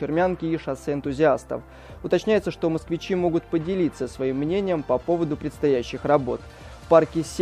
Чермянки и шоссе энтузиастов. Уточняется, что москвичи могут поделиться своим мнением по поводу предстоящих работ парке